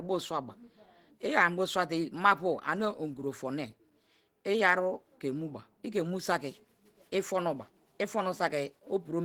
bio suwaba i ani bio swate ma bo ane onguro fonoe, i aruke mjba ike mu saki ifonoba ifono saki opuro